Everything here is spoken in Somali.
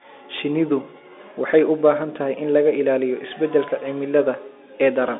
Shinnidu waxay u baahan tahay in laga ilaaliyo isbeddelka cimilada ee daran.